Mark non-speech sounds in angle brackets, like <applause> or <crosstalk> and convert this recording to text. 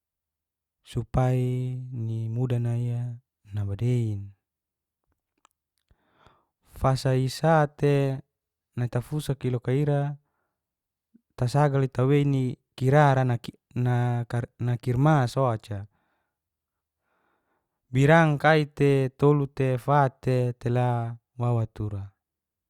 supai ni mudania na badain, fasa isate nai tafusak iloka ira tasagali tawe ni kirara na <hesitation> kirmas oaca birang kaite tolute fate tela wawatura